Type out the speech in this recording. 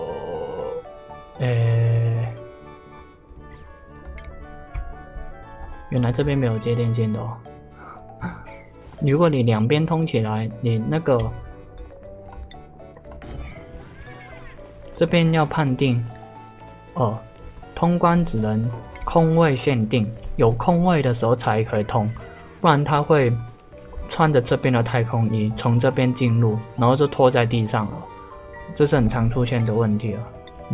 呃，原来这边没有接电线的哦。如果你两边通起来，你那个这边要判定哦，通关只能空位限定，有空位的时候才可以通，不然他会穿着这边的太空衣从这边进入，然后就拖在地上了，这是很常出现的问题了。